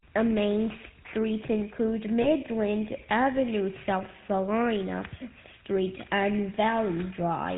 The main streets include Midland Avenue, South Salina Street and Valley Drive.